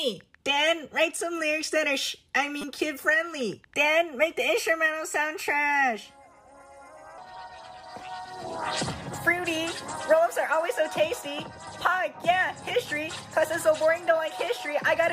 Dan, write some lyrics that are sh- I mean kid friendly. Dan, make the instrumental sound trash. Fruity, roll-ups are always so tasty. Pog, yeah, history. Class is so boring, don't like history. I gotta